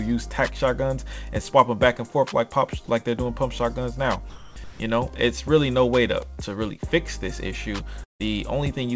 use tac shotguns and swap them back and forth like pop, like they're doing pump shotguns now you know it's really no way to to really fix this issue the only thing you